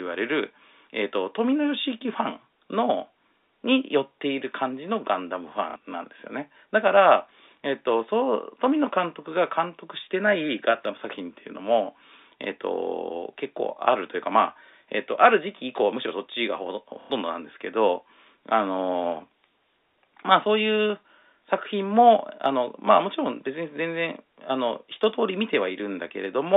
言われる、えっ、と、富野義行ファンの、に寄っている感じのガンダムファンなんですよね。だから、えっ、と、そう、富野監督が監督してないガンダム作品っていうのも、えっ、ー、と、結構あるというか、まあ、えっ、ー、と、ある時期以降はむしろそっちがほとんどなんですけど、あのー、まあそういう作品も、あの、まあもちろん別に全然、あの、一通り見てはいるんだけれど